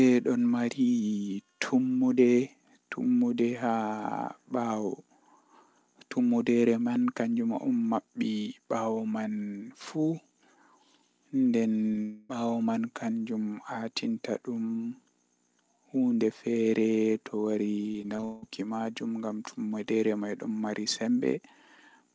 mi mara ceede ɗuɗɗi haa dow wakkati duɗde ngam wakkati ɗo no ɗuuɗiri fuu to awala ceede ni ɗum bone ayarato amma to aɗon mari ceede no